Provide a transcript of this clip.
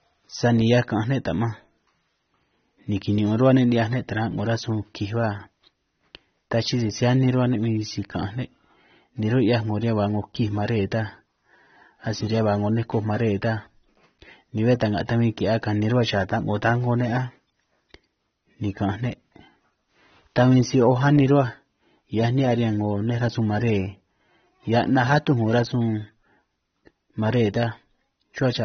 sani hiaj ka'anj ne' tamanj, ni kini'ñun rruhua ne' ni'hiaj taran' 'ngo rasun kij ba, ta chi'i sisi anin rruba ne' bin sisi ka'anj ne' ni run' 'hiaj riñan ñan ba 'ngo kij mare ta, asi riñan ba nej 'ngo koj mare ta ni bé ta'nga ta bin ki'hiaj kanin chuhua chaa ta 'ngo ta a'ngo ne' áj, ni ka'anj ne' ta bin si o'oj kanin rruhuaj hiaj, ni'hiaj riñan 'ngo nej rasun mare hiaj 'na' atuj 'ngo rasun mare ta chuhua chaa